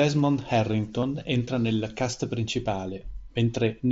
Desmond Harrington entra nel cast principale, mentre ne